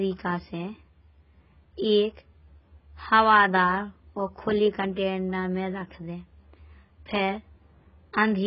तरीके से एक हवादार और खुले कंटेनर में रख दे। फिर